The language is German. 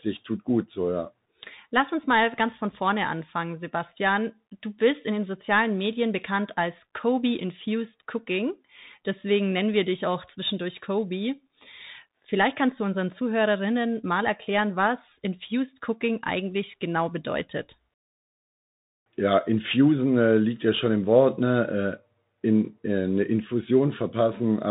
tut gut so, ja. Lass uns mal ganz von vorne anfangen, Sebastian. Du bist in den sozialen Medien bekannt als Kobe Infused Cooking. Deswegen nennen wir dich auch zwischendurch Kobe. Vielleicht kannst du unseren Zuhörerinnen mal erklären, was Infused Cooking eigentlich genau bedeutet ja, infusen äh, liegt ja schon im Wort, ne? Äh, in, äh, eine Infusion verpassen,